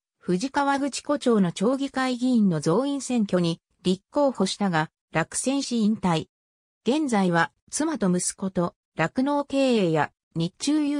藤川口湖町の町議会議員の増員選挙に立候補したが、落選し引退。現在は妻と息子と落農経営や日中友